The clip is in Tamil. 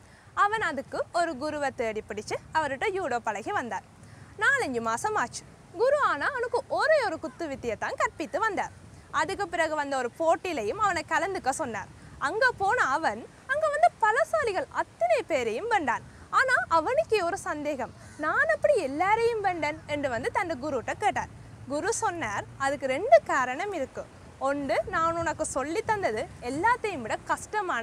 அவன் அதுக்கு ஒரு குருவை தேடி பிடிச்சு அவர்கிட்ட யூடோ பழகி வந்தார் நாலஞ்சு மாதம் ஆச்சு குரு ஆனால் அவனுக்கு ஒரே ஒரு குத்து வித்தியை தான் கற்பித்து வந்தார் அதுக்கு பிறகு வந்த ஒரு போட்டியிலையும் அவனை கலந்துக்க சொன்னார் அங்கே போன அவன் அங்கே வந்து பலசாலிகள் அத்தனை பேரையும் வண்டான் ஆனால் அவனுக்கு ஒரு சந்தேகம் நான் அப்படி எல்லாரையும் வெண்டன் என்று வந்து தன் குருட்ட கேட்டார் குரு சொன்னார் அதுக்கு ரெண்டு காரணம் இருக்குது ஒன்று நான் உனக்கு சொல்லி தந்தது எல்லாத்தையும் விட கஷ்டமான